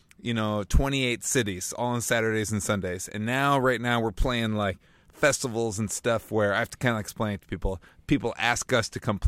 you know, 28 cities all on Saturdays and Sundays. And now, right now, we're playing like festivals and stuff where I have to kind of explain it to people. People ask us to come play